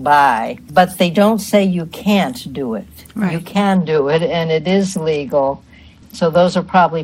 by, but they don't say you can't do it. Right. You can do it, and it is legal so those are probably